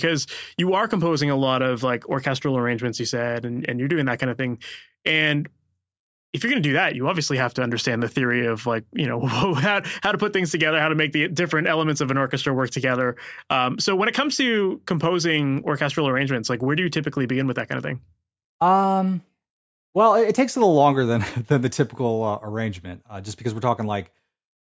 because you are composing a lot of like orchestral arrangements you said and, and you're doing that kind of thing and if you're going to do that you obviously have to understand the theory of like you know how, how to put things together how to make the different elements of an orchestra work together um, so when it comes to composing orchestral arrangements like where do you typically begin with that kind of thing um well it, it takes a little longer than than the typical uh, arrangement uh, just because we're talking like